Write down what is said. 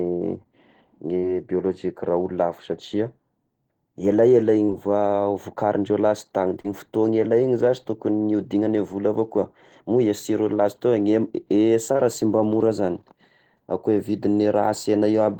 ny biôlojiky raha ho lafo satria elaela io va vokarindreo lasy tagny, da io fotoagna io zashy tokony iodignany vola avao koa, mo izy sirony lasy teo ny e-ny sara sy mba mora zagny, ao koa i raha vidigny raha an-sena iaby